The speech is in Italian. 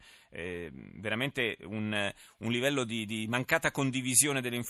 Eh, veramente un, un livello di, di mancata condivisione delle